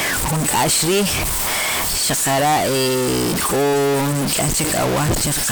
k'a'x riij xaqara' e k'o nik'yaj chek awaj che